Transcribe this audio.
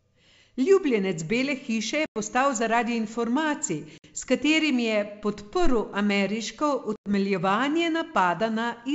Ljubljenec Bele hiše je postal zaradi informacij, s katerimi je podprl ameriško utemeljevanje napada na